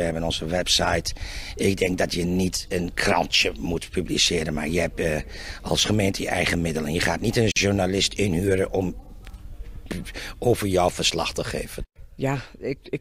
hebben onze website. Ik denk dat je niet een krantje moet publiceren. Maar je hebt eh, als gemeente je eigen middelen. Je gaat niet een journalist inhuren om over jouw verslag te geven. Ja, ik, ik